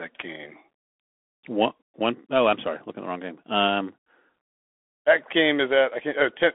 that game? One one. Oh, I'm sorry, looking at the wrong game. Um, that game is at I can't. oh, 10,